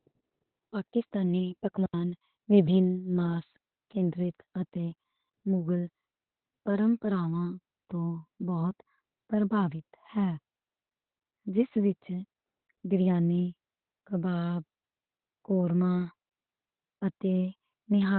الکسݨیا کلݨ وے وݨ لس کیم تھی کائ تھے مووی بارم پیرا لمہ تولو پیر بابی فیتھس وتھ جوریامیکا موب کورمہ اتھے میج